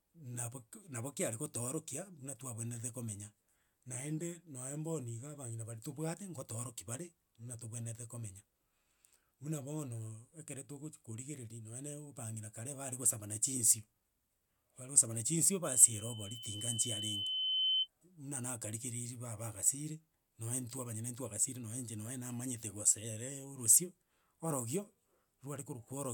Naboki nabo kiare gotoorokia buna twabweerete komenya naende, nonye mbono iga abang'ina baria tobwate ngotoorokia bare buna tobwenerete komenya. Buna bono ekere togochia korigereria nonye abang'ina kare bare gosabana chinsio, bare gosabana chinsio basiera obori tinga nchiarenge, buna nakarigereiri baba agasire nonye intwe abanyene ntwagasire nonye inche nonye namanyete goseere orosio, orogio rwarekorokwa